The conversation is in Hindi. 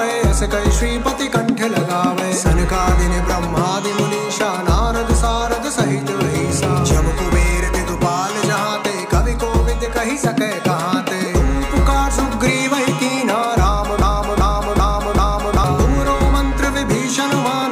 व्यास कई श्रीपति कंठ लगावे का दिन ब्रह्मादि मुनीषा नारद सारद सहित वहीसा जब कुबेर ते जहाँ ते कवि कोविद कही सके कहाँ ते